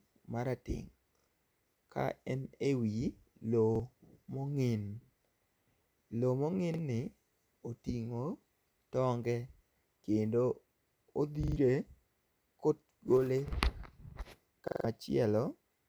marateng' ka en e wi lo mong'in. Lo mong'inni oting'o tonge kendo odhire kogole kamachielo